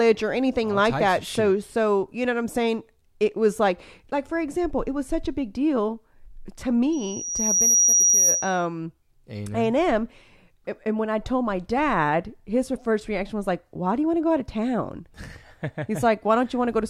or anything like that. So so you know what I'm saying it was like like for example, it was such a big deal to me to have been accepted to um A&M. and when I told my dad, his first reaction was like, "Why do you want to go out of town?" he's like, "Why don't you want to go to